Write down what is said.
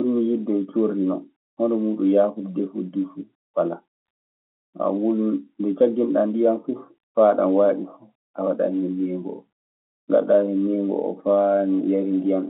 ɓurmi yiɗde yo coorndi non. Hono mun yaafude defude fuu walaa. Nde cagginɗaa ndiyan fuf faa ɗan waaƴi fuf. A waɗan ley ñeengo oo. Nde ngaɗɗaa hen ñeengo oo faa yarii ndiyan